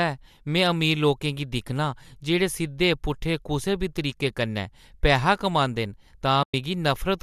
में अमीर लोकें गी दिक्खनां जेह्ड़े सिद्धे-पुट्ठे कुसै बी तरीके कन्नै पैहा कमांदे न, तां मिगी नफरत